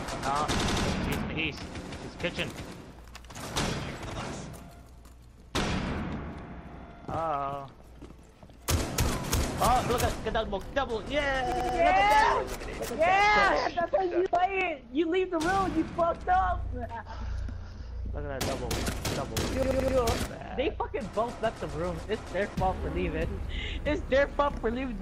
ah, he's in the kitchen. Uh oh. Oh, look at, look that book. Double. Yeah, yeah. Yeah, that's how you play it. You leave the room, you fucked up. Look at that double, double. Yo, they fucking both left the room. It's their fault for leaving. It's their fault for leaving